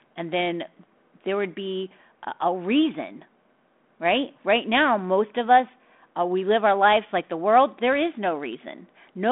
and then there would be a, a reason right right now most of us uh, we live our lives like the world, there is no reason. No